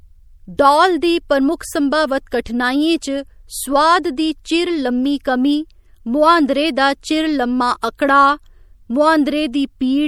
डौल दी प्रमुख संभावत कठनाइयें च सुआद दी चिर लम्मी कमी, मुहांदरे दा चिर लम्मा अकड़ाऽ, मुहांदरे दी पीड़